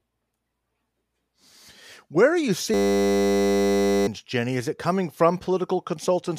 Where are you seeing change, Jenny? Is it coming from political consultants